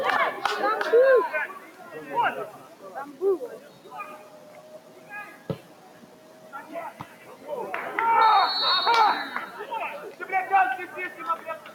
было.